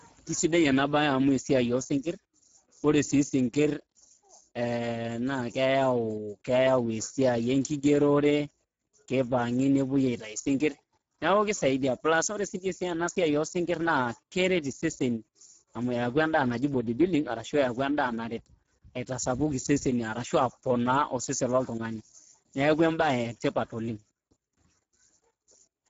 Kisidai ena baye amu esiai oo sinkirr, ore sii sinkirr naa ee keyau, keyau esiai e nkigerore. Keipang`i nepuoi aitayu sinkirr niaku keisaidia plus ore sii ena siai oo sinkirr naa keret iseseni amu ayaku en`daa naji body building arashu eeku en`daa naret aitasapuk iseseni arashu aponaa osesen lo oltung`ani. Niaku em`bae e tipat oleng.